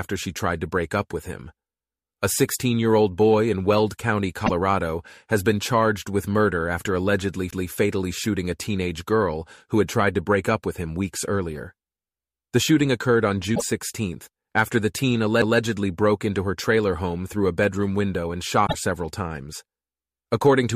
after she tried to break up with him. A 16 year old boy in Weld County, Colorado, has been charged with murder after allegedly fatally shooting a teenage girl who had tried to break up with him weeks earlier. The shooting occurred on June 16th, after the teen allegedly broke into her trailer home through a bedroom window and shot several times. According to